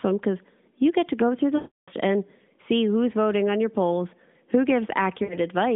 because you get to go through the and see who's voting on your polls, who gives accurate advice,